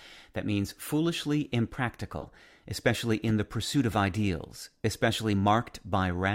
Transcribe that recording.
that means foolishly impractical, especially in the pursuit of ideals, especially marked by